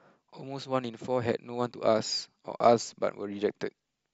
almost one in four had no one to ask or ask but were rejected